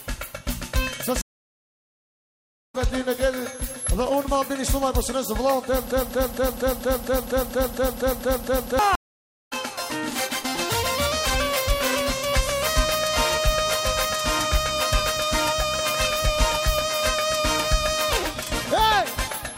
betlinë e gjetën Dhe unë ma bini shumë ajmë shënës vlonë, të në